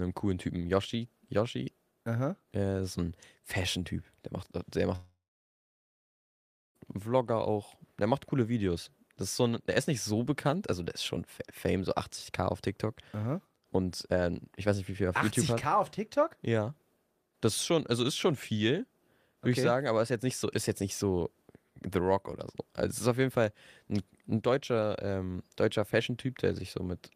einem coolen Typen, Yoshi. Yoshi Aha. Er ist ein Fashion-Typ. Der macht, der macht Vlogger auch. Der macht coole Videos. Das ist so ein, der ist nicht so bekannt, also der ist schon Fame, so 80k auf TikTok. Aha. Und äh, ich weiß nicht, wie viel er auf YouTube hat. 80k auf TikTok? Ja. Das ist schon, also ist schon viel, würde okay. ich sagen, aber ist jetzt nicht so, ist jetzt nicht so The Rock oder so. Also es ist auf jeden Fall ein, ein deutscher, ähm, deutscher Fashion-Typ, der sich so mit,